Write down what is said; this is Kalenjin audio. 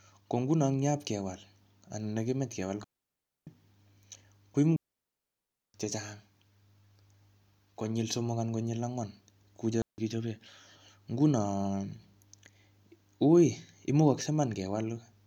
Ko nguno eng yapkewal, anan yekimach kewal koek koimuch chechang konyil somok anan konyil angwan, kuu chakikichope. Nguno ui imugakse iman kewal um